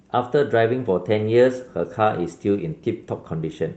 after driving for ten years her car is still in tip top condition